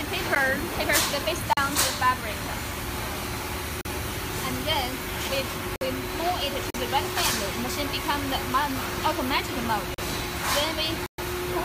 paper, paper should face down to the fabric. And then we move it to the right hand, the machine becomes the automatic mode. Then we push